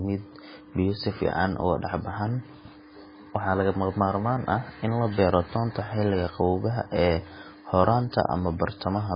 mid biyo si fiican uga dhex baxaan. Waxaa lagama maarmaan ah in la beero toonta xilliga qaboobaha ee horaanta ama bartamaha